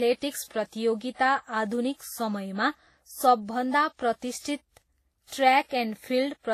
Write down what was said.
athletics प्रतियोगिता आधुनिक समयमा सबभन्दा प्रतिष्ठित ट्रयाक एन्ड फिल्ड